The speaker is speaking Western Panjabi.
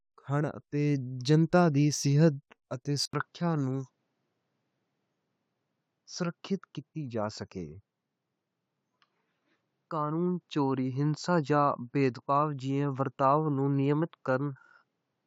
قانون اتے جنتا دی صحت اتے سرکھِیا نوں سرکھِیّت کِتی جا سکے۔ قانون چوری، ہِنسہ جاں بھیدبھاؤ جیہے ورتاؤں نوں نیمّت کرنے